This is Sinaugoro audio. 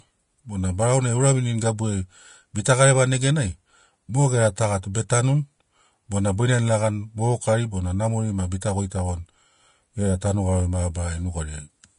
bona barau na eura viniani gaburiai bita garevani neganai mo gera taga tu be tanuni bona boinani ilagani vovokari bona namori ma bita goitagoni gera tanu garori mabarari nugariai.